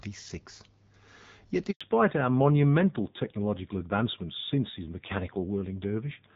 Yet, despite our monumental technological advancements since his mechanical whirling dervish,